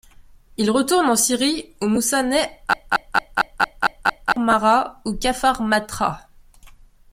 Il retourne en Syrie où Moussa naît à Kafarmara ou Kafarmathra.